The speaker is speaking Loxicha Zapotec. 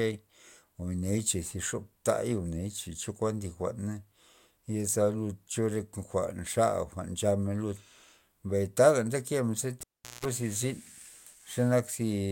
yaiy goney cha thi xob ta'y goney cha jwa'na yozal lud cho lud jwa'n xala jwa'n nchamen men lud mbay taga ndekemen lud thi zyn xenak zi-